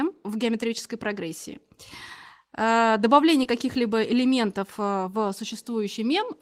в геометрической прогрессии. Э, добавление каких-либо элементов э, в существующий мем